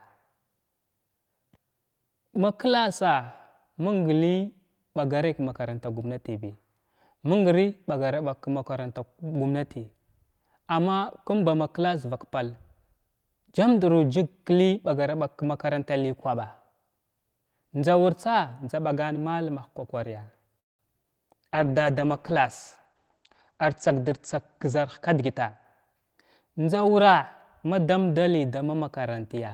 ma klassa məng lay ɓagh ray ka makaranta gumnatibiya məng ləy ɓagaraka makaranta gumnatibiya məng ləy ɓagaraɓag ka makaranta gumnati amma kum buma klass vak pal jzumtru jzrd kləy ɓakly ɓagraɓy ka makaranti ləy kwaɓa njza wurtsa njza bagan mahuma hak ka kvakwariya ar dama klass ar tsagtir tsag ka zarah kadəgəta njza wura madam daləy dama makarantiya.